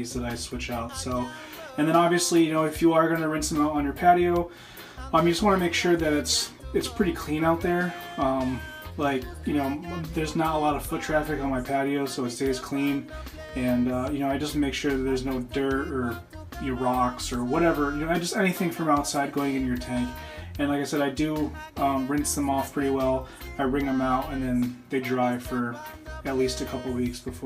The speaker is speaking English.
these that I switch out. So, and then obviously, you know, if you are going to rinse them out on your patio, um, you just want to make sure that it's it's pretty clean out there. Um, like, you know, there's not a lot of foot traffic on my patio, so it stays clean. And, uh, you know, I just make sure that there's no dirt or your rocks or whatever, you know, just anything from outside going in your tank. And like I said, I do um, rinse them off pretty well. I wring them out and then they dry for at least a couple weeks before